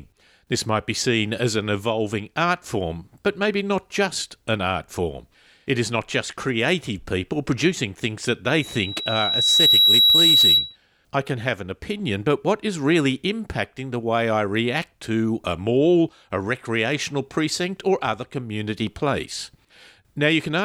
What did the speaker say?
This might be seen as an evolving art form, but maybe not just an art form. It is not just creative people producing things that they think are aesthetically pleasing. I can have an opinion, but what is really impacting the way I react to a mall, a recreational precinct, or other community place? Now, you can